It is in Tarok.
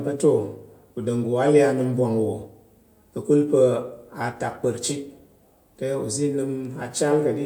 pa̱ ta̱ udanggo a le anungbwan wo ka̱kul pa̱ atak pa̱r chit te uza̱ nəm a chal ka̱ɗiɗi